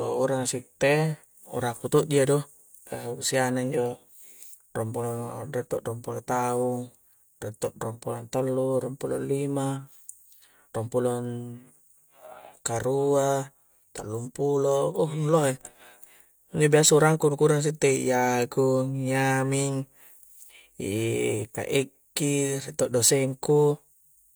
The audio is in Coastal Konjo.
uranga sitte urangku to' ji iya do ka usia na injo ruang pulo, riek to' ruang pulo taung riek to' ruang pulo tallu ruang pulo lima ruang pulong karua tallung pulo, ouh nu lohe inni biasa urang ku nu ku uranga sitte i agung, i aming kak ekki riek to' doseng ku